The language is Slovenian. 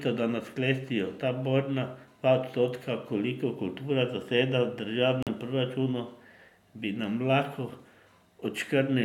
da nas klestijo, ta borna dva odstotka, kolikor kultura zaseda v državnem proračunu, bi nam lahko odškrnili